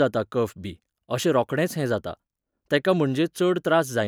जाता कफ बी, अशें रोखडेंच हें जाता, तेका म्हणजे चड त्रास